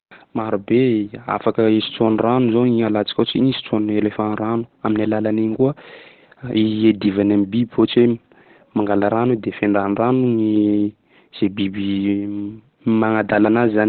Marobe, afaka isotsoany rano zao igny, alatsaka ohatsy igny isotsoan'ny éléphant rano. Amin'ny alalan'igny koa iadivany am'biby ohatsy hoe mangala rano iha de fendrahany rano gny zay biby magnadala anazy zany.